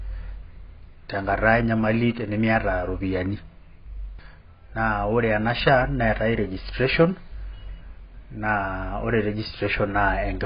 tenkata enyamali tenimiata iropiyani. Naa ore ena Sha neetai registration naa ore  registration naa